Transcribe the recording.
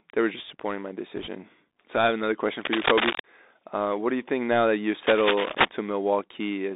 they were just supporting my decision. So I have another question for you, Koby. Uh, what do you think now that you've settled into Milwaukee as